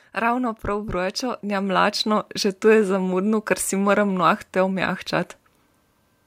Ravno prav vročo, ne mlačno, že to je zamudno, ker si moram nohte omehčati.